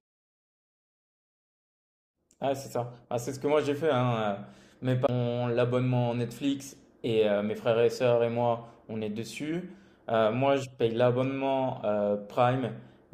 Ah, c'est ça. Ah, c'est ce que moi j'ai fait, hein. Euh, Mes ont l'abonnement Netflix et euh, mes frères et sœurs et moi, on est dessus. Euh, moi, je paye l'abonnement euh, Prime